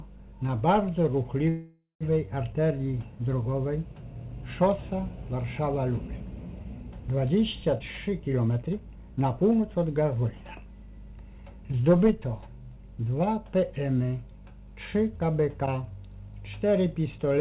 na bardzo ruchliwej arterii drogowej szosa Warszawa-Lublin, 23 km na północ od Garwolta. Zdobyto 2 PM, 3 KBK, cztery pistolety